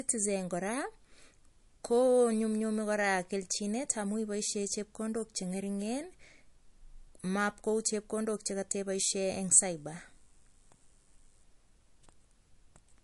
citizen koraa konyumyume keljinet amun ibaishen chepkondok chengerger mau chepkondoo chigatebaishenben cyber?